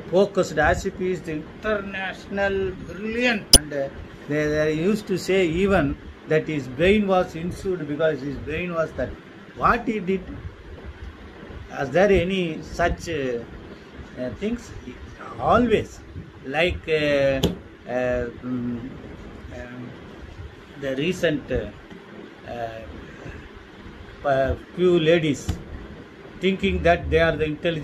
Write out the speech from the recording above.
focused as if he is the international brilliant and uh, they, they, used to say even that his brain was ensued because his brain was that what he did is there any such uh, uh, things always like uh, uh, mm, um, the recent few ladies thinking that they are the intelligence,